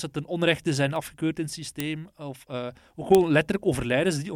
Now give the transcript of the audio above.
ze ten onrechte zijn afgekeurd in het systeem, of eh, ook gewoon letterlijk overlijdens die